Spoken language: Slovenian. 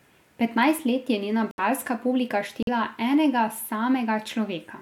Petnajst let je njena bralska publika štela enega samega človeka.